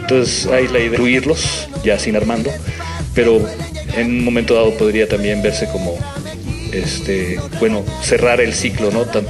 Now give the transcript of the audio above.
Entonces hay la idea concluirlos ya sin Armando, pero en un momento dado podría también verse como este, bueno, cerrar el ciclo, ¿no? Tanto